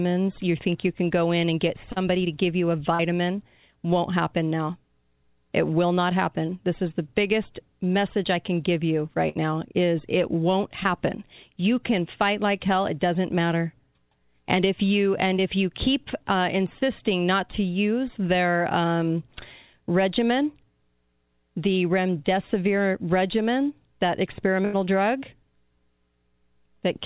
vitamins. You think you can go in and get somebody to give you a vitamin. Won't happen now. It will not happen. This is the biggest message I can give you right now is it won't happen. You can fight like hell. It doesn't matter. And if you and if you keep uh, insisting not to use their um, regimen, the remdesivir regimen, that experimental drug that